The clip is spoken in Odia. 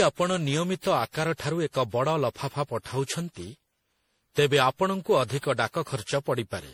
ଆପଣ ନିୟମିତ ଆକାରଠାରୁ ଏକ ବଡ଼ ଲଫାଫା ପଠାଉଛନ୍ତି, ତେବେ ଆପଣଙ୍କୁ ଅଧିକ ଡାକ ଖର୍ଚ୍ଚ ପଡ଼ିପାରେ ।